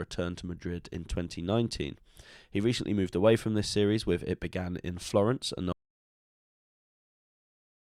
Return to Madrid in 2019. He recently moved away from this series with It Began in Florence, a novel